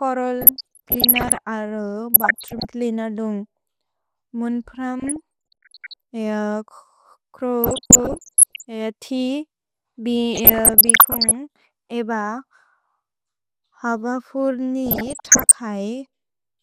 होरोल् cleaner अरो, bathroom क्लिनदुन्ग्। मुन्प्रम् क्रोपु एति बि बिकुन्ग् एब हब फुर् नि थकय्